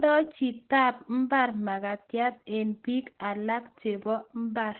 oldoi chitap mbar mkatiat eng biik alak chebo imbar